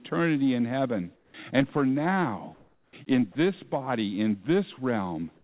eternity in heaven. And for now, in this body, in this realm,